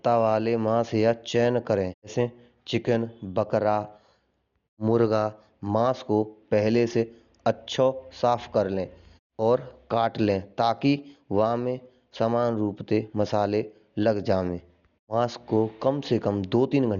वाले मांस या चयन करें। चिकन, बकरा, मुर्गा, मांस को पहिले से अछो साफ कर लें और काट ले। ताकि वहां में समान रूप से मसाले लग जावे। मांस को कम से कम दो-तीन